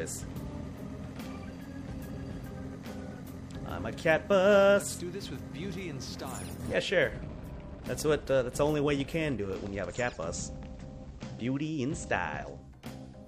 place. I'm a cat bus. Let's do this with beauty and style. Yeah, sure. That's what. Uh, that's the only way you can do it when you have a cat bus. Beauty and style.